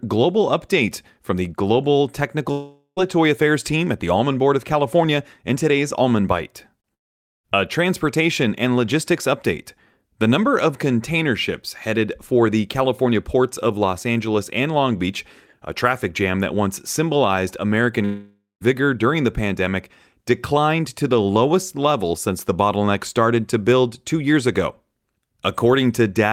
global update from the Global Technical Regulatory Affairs team at the Almond Board of California in today's Almond Bite. A transportation and logistics update. The number of container ships headed for the California ports of Los Angeles and Long Beach, a traffic jam that once symbolized American vigor during the pandemic, declined to the lowest level since the bottleneck started to build two years ago. According to data